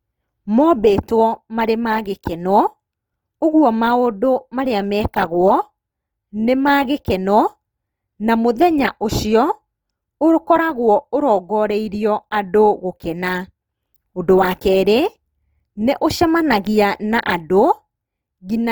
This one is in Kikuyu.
mombĩtwo marĩ ma gĩkeno, ũguo maũndũ marĩa mekagwo nĩ ma gĩkeno, na mũthenya ũcio ũkoragwo ũrongoreirio andũ gũkena. Ũndũ wa kerĩ, nĩ ũcemanagia na andũ nginya